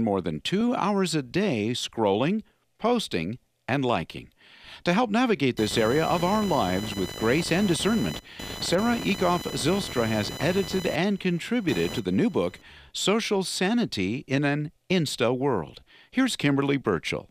more than two hours a day scrolling, posting, and liking to help navigate this area of our lives with grace and discernment, Sarah Eekhoff Zylstra has edited and contributed to the new book, Social Sanity in an Insta World. Here's Kimberly Birchall.